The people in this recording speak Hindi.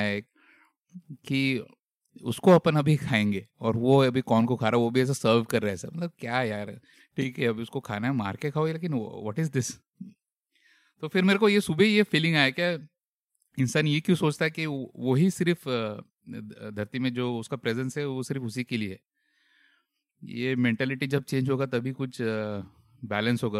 आया कि उसको अपन अभी खाएंगे और वो अभी कौन को खा रहा है वो भी ऐसा सर्व कर रहा है सर मतलब क्या यार ठीक है अभी उसको खाना है मार के खाओ लेकिन व्हाट इज दिस तो फिर मेरे को ये सुबह ये फीलिंग आया क्या इंसान ये क्यों सोचता है कि वही सिर्फ धरती में जो उसका प्रेजेंस है वो सिर्फ उसी के लिए है ये मेंटेलिटी जब चेंज होगा तभी कुछ बैलेंस होगा